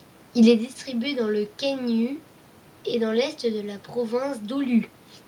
Il est distribué dans le Kainuu et dans l'est de la province d'Oulu.